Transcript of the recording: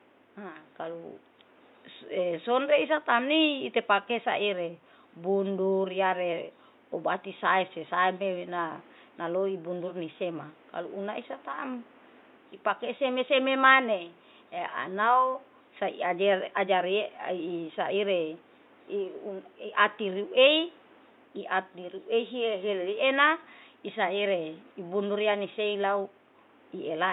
Nga kalu e sonre isa tamni itepake saire, bundur yare ubati sae sisamena naloi bunbur ni sema. Kalu una isa taem ipake seme- seme maneh, enau sai ajer ajare i saire iatde ruei hihehelele ena isa ire ibundur riane sei lau ieleae